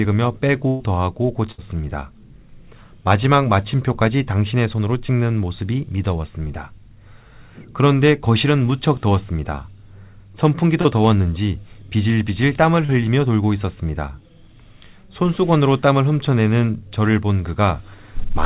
읽으며 빼고 더하고 고쳤습니다. 마지막 마침표까지 당신의 손으로 찍는 모습이 미더웠습니다. 그런데 거실은 무척 더웠습니다. 선풍기도 더웠는지 비질비질 땀을 흘리며 돌고 있었습니다. 손수건으로 땀을 훔쳐내는 저를 본 그가